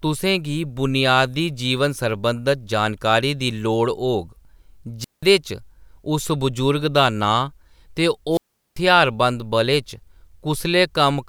तुसें गी बुनियादी जीवन सरबंधत जानकारी दी लोड़ होग, जेह्‌‌‌दे च उस बजुर्ग दा नांऽ ते हथ्यारबंद बलें च कुसलै कम्म